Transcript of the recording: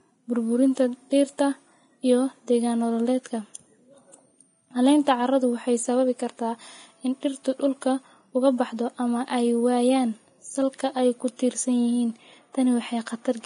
Burburibnta fidka iyo degan noloedka , calenta waxy sabbaui karta in dirta dhulka ogabaxdhoama ay wayan wax ay kutirsanyihin, tani waxay qalqal